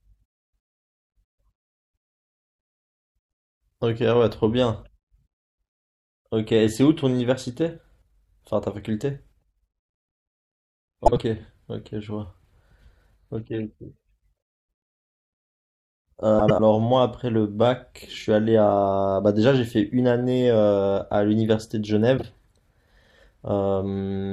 Ok, ah ouais, trop bien. Ok, et c'est où ton université? Enfin, ta faculté? Ok, ok, je vois. Ok, ok. Euh, alors moi, après le bac, je suis allé à... Bah déjà, j'ai fait une année euh, à l'université de Genève. Euh,